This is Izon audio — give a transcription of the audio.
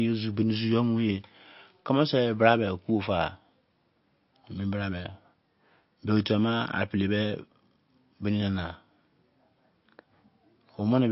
la me keme sei bre beh okubi fa zalu hole de bini nana omene